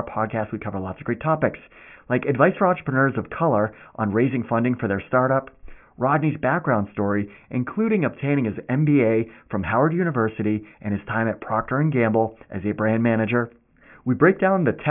podcast, we cover lots of great topics, like advice for entrepreneurs of color on raising funding for their startup Rodney's background story, including obtaining his MBA from Howard University and his time at Procter & Gamble as a brand manager. We break down the tech